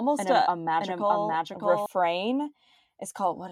almost a an, um, a magical refrain. It's called what